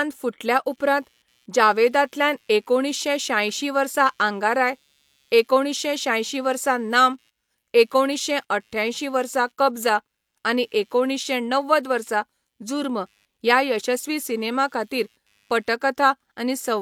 फुटल्या उपरांत, जावेदांतल्यान एकुणीश्शें शांयशीं वर्सा आंगाराय, एकुणीश्शें शांयशीं वर्सा नाम, एकुणीश्शें अठठ्यांयशीं वर्सा कबझा आनी एकुणीश्शें णव्वद वर्सा जुर्म ह्या यशस्वी सिनेमां खातीर पटकथा आनी